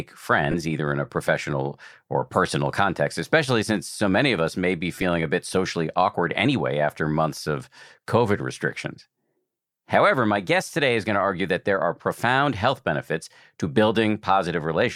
friends, either in a professional or personal context, especially since so many of us may be feeling a bit socially awkward anyway after months of COVID restrictions. However, my guest today is going to argue that there are profound health benefits to building positive